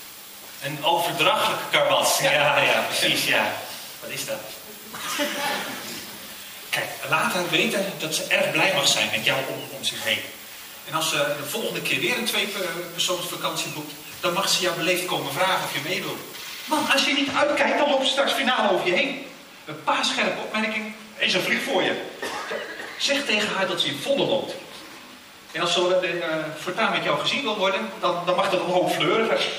Een overdrachtelijke karwats. Ja, ja, precies, ja. Wat is dat? Kijk, laat haar weten dat ze erg blij mag zijn met jou om, om zich heen. En als ze de volgende keer weer een twee persoonsvakantie boekt, dan mag ze jou beleefd komen vragen of je mee wil. Man, als je niet uitkijkt, dan loopt ze straks finale over je heen. Een paar scherpe opmerkingen en ze vliegt voor je. Zeg tegen haar dat ze in volle loopt. En als ze eh, voortaan met jou gezien wil worden, dan, dan mag dat hoop fleuren.